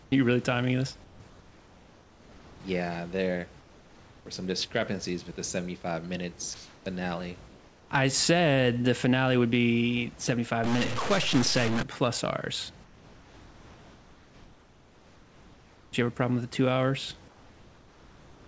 Are you really timing this? Yeah, there were some discrepancies with the 75 minutes finale. I said the finale would be 75 minute question segment plus ours. Yeah. Do you have a problem with the two hours?